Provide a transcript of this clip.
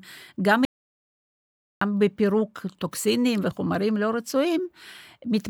גם וגם בפירוק טוקסינים וחומרים לא רצויים, מתמלא